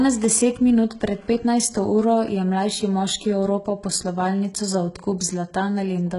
Danes deset minut pred petnajsto uro je mlajši moški oropal poslovalnico za odkup zlata na